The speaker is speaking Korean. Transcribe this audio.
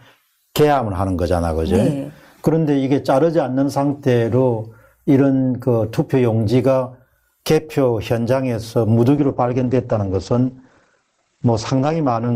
개함을 하는 거잖아, 그죠? 예. 그런데 이게 자르지 않는 상태로 이런 그 투표 용지가 개표 현장에서 무더기로 발견됐다는 것은 뭐 상당히 많은